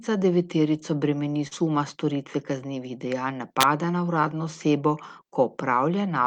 deveterico bremeni suma storitve kaznivih dejanj napada na uradno osebo, ko opravlja